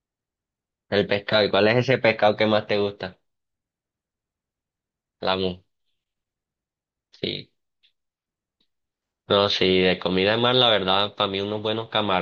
El pescado. ¿Y cuál es ese pescado que más te gusta? La mu. Sí. No, sí, de comida de mar, la verdad, para mí unos buenos